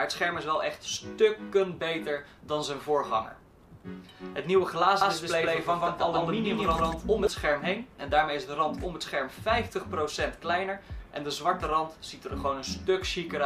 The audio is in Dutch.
het scherm is wel echt stukken beter dan zijn voorganger. Het nieuwe glazen display vervangt de aluminiumrand om het scherm heen en daarmee is de rand om het scherm 50% kleiner en de zwarte rand ziet er gewoon een stuk chiquer